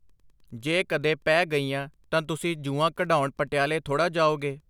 ਜੇ ਕਦੇ ਪੈ ਗਈਆਂ ਤਾਂ ਤੁਸੀਂ ਜੂੰਆਂ ਕਢਾਉਣ ਪਟਿਆਲੇ ਥੋੜ੍ਹਾ ਜਾਓਗੇ.